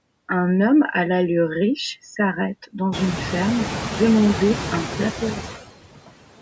Un homme à l'allure riche s'arrête dans une ferme demander un plat paysan.